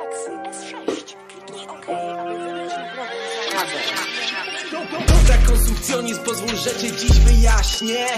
Galaxy S6. Kliknij OK, aby wybrać nagrodę konsumpcjonizm, pozwól, że cię dziś wyjaśnię